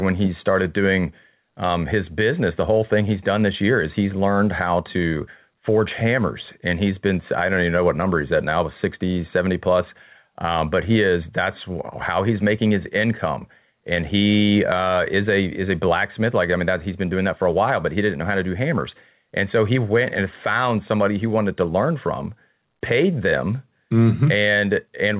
when he started doing um, his business, the whole thing he's done this year is he's learned how to forge hammers, and he's been I don't even know what number he's at now, 60, 70 plus. Um, but he is that's how he's making his income and he uh, is a is a blacksmith. Like I mean, that, he's been doing that for a while, but he didn't know how to do hammers, and so he went and found somebody he wanted to learn from, paid them, mm-hmm. and and